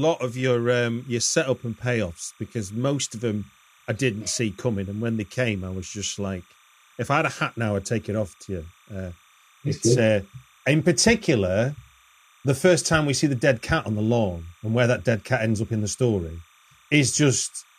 lot of your um, your setup and payoffs because most of them I didn't see coming, and when they came, I was just like, if I had a hat now, I'd take it off to you. Uh, it's uh, in particular the first time we see the dead cat on the lawn and where that dead cat ends up in the story is just